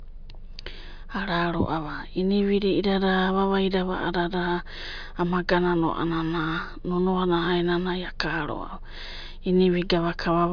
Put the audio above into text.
Ara ro'ava inivida i'idada avavaida va a'adada ama ganano a'anana nonoana a'aenanai aka ro'ava. Inivi gavaka